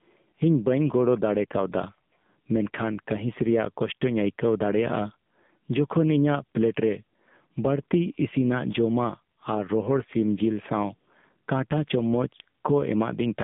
ᱤᱧ ᱵᱟᱹᱧ ᱜᱚᱲᱚᱨᱮ ᱫᱟᱲᱮ ᱠᱟᱣᱫᱟ ᱢᱮᱱᱠᱷᱟᱱ ᱠᱟᱺᱦᱤᱥ ᱨᱮᱭᱟᱜ ᱠᱚᱥᱴᱚᱧ ᱟᱹᱭᱠᱟᱹᱣ ᱫᱟᱲᱮᱭᱟᱜᱼᱟ ᱡᱚᱠᱷᱚᱱ ᱤᱧᱟᱹᱜ ᱯᱞᱮᱴᱨᱮ ᱵᱟᱹᱲᱛᱤ ᱤᱥᱤᱱᱟᱜ ᱡᱚᱢᱟᱜ ᱟᱨ ᱨᱚᱦᱚᱲ ᱥᱤᱢ ᱡᱤᱞ ᱥᱟᱶ ᱠᱟᱴᱟ ᱪᱟᱢᱚᱪ ᱠᱚ ᱮᱢᱟᱫᱣᱮᱧ